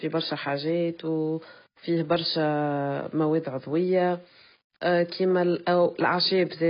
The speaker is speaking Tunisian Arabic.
في برشا حاجات وفيه برشا مواد عضوية كيما ال- أو الأعشاب